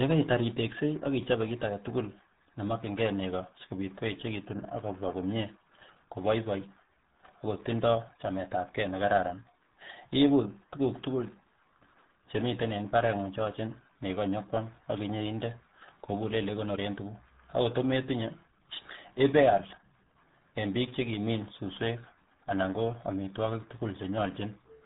Yekeitar iteksei ak ichobe kit aketukul nemokyingee nego asikobit koechekitun akobwa komyee koboiboi ak kotindoi chametabkei nekararan iibu tukuk tukul chemiten eng mbarengung cheyoche nego nyokwaam akinyoninde koburen olekikonoren tukuk ak ngot metinye ibeal eng biik chekimin suswek anan ko amitwogik tugul chenyolchin